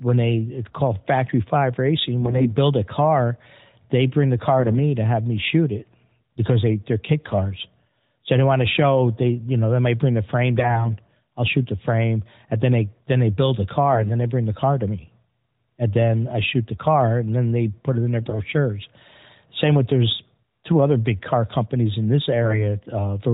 when they it's called factory five racing when they build a car they bring the car to me to have me shoot it because they they're kit cars so they want to show they you know they might bring the frame down i'll shoot the frame and then they then they build the car and then they bring the car to me and then i shoot the car and then they put it in their brochures same with there's two other big car companies in this area uh,